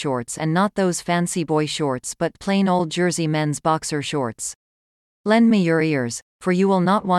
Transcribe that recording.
shorts and not those fancy boy shorts but plain old Jersey men's boxer shorts. Lend me your ears, for you will not want